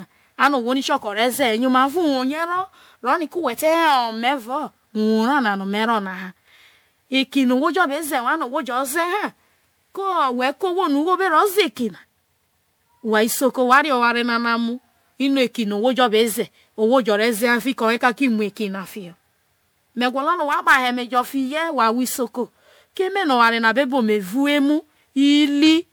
na ano ohwo re ze he ye orono whe be ko ohwo na evao uwuo rie he ko wo ko ohwo na ugho no o̱ be ro ze iki na wha isoko wa ri oware nana mu fiki uye kaki mu eki na ha me gwolo no wha kpahe eme jo fi hie wa awho ozo